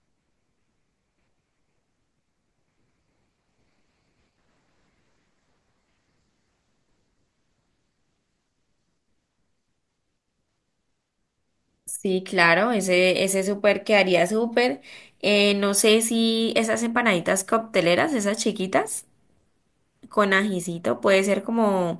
Sí, claro, ese, ese súper quedaría súper. Eh, no sé si esas empanaditas cocteleras, esas chiquitas, con ajicito, puede ser como